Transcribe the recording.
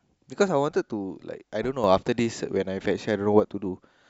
because I wanted to like I don't know after this when I finish ever what to do